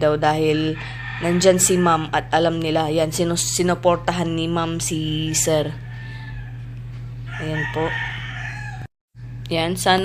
daw dahil nandyan si ma'am at alam nila, yan, sino, sinuportahan ni ma'am si sir. Ayan po. Yan,